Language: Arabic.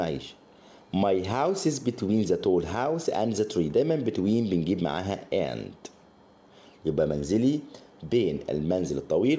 المعيشة My house is between the tall house and the tree دايما between بنجيب معاها and يبقى منزلي بين المنزل الطويل